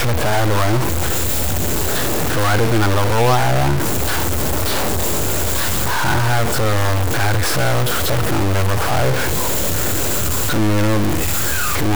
lagula tacaali waayo, gaarigan ayaa loo wacayaa — ha ahaato Garissa Hospital ama Level five ee Nairobi kenyatta